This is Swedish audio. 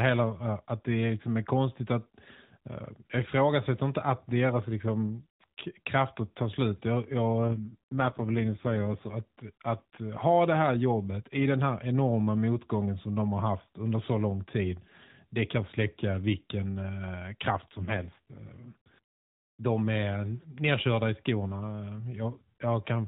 heller eh, att det liksom är konstigt att eh, jag ifrågasätter inte att deras liksom krafter tar slut. Jag, jag eh, på vad Linus säger alltså att, att ha det här jobbet i den här enorma motgången som de har haft under så lång tid. Det kan släcka vilken eh, kraft som helst. Eh, de är nedkörda i skorna. Eh, jag, jag kan